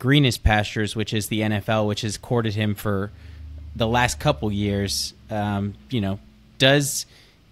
greenest pastures, which is the NFL, which has courted him for the last couple years. Um, you know, does